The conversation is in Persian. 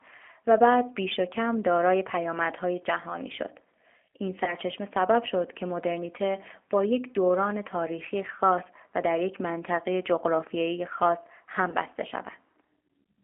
و بعد بیش و کم دارای پیامدهای جهانی شد. این سرچشمه سبب شد که مدرنیته با یک دوران تاریخی خاص و در یک منطقه جغرافیایی خاص هم بسته شود.